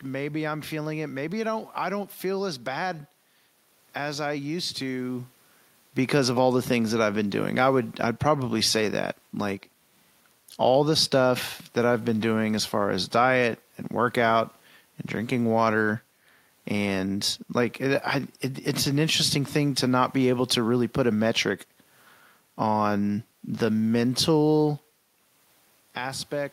Maybe I'm feeling it. Maybe I don't. I don't feel as bad as I used to because of all the things that I've been doing. I would I'd probably say that like all the stuff that I've been doing as far as diet and workout and drinking water and like it, I, it, it's an interesting thing to not be able to really put a metric on the mental aspects